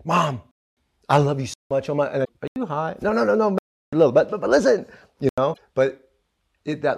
Mom, I love you so much. Oh my, and Are you high? No, no, no, no, a little, but, but, but listen, you know? But it, that